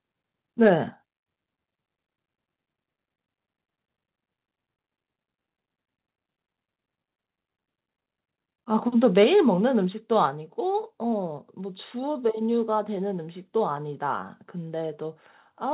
네. 아, 그럼 또 매일 먹는 음식도 아니고, 어, 뭐 주 메뉴가 되는 음식도 아니다. 근데 또,